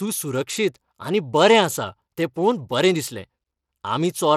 तूं सुरक्षीत आनी बरें आसा तें पळोवन बरें दिसलें. आमी